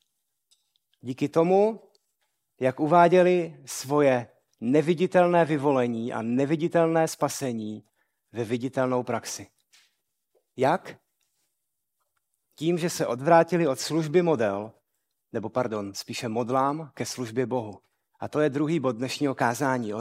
Díky tomu, jak uváděli svoje neviditelné vyvolení a neviditelné spasení ve viditelnou praxi. Jak? tím, že se odvrátili od služby model, nebo pardon, spíše modlám ke službě Bohu. A to je druhý bod dnešního kázání od